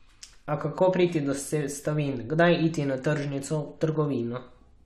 A kako priti do sestavin, kdaj iti na tržnico, v trgovino?